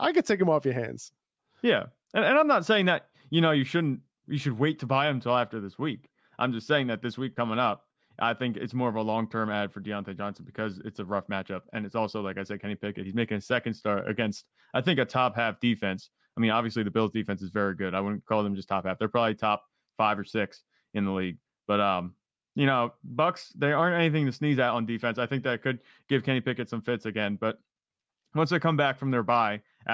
I could take him off your hands. Yeah. And, and I'm not saying that, you know, you shouldn't, you should wait to buy him until after this week. I'm just saying that this week coming up, I think it's more of a long term add for Diontae Johnson because it's a rough matchup. And it's also, like I said, Kenny Pickett, he's making a second start against, I think, a top half defense. I mean, obviously, the Bills defense is very good. I wouldn't call them just top half. They're probably top five or six in the league. But, um, you know, Bucs, they aren't anything to sneeze at on defense. I think that could give Kenny Pickett some fits again. But once they come back from their bye,